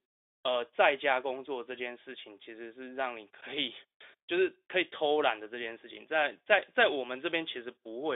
呃，在家工作这件事情其实是让你可以 就是可以偷懒的这件事情，在在在我们这边其实不会